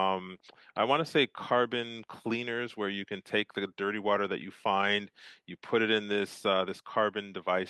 um, I want to say carbon cleaners where you can take the dirty water that you find, you put it in this uh, this carbon device,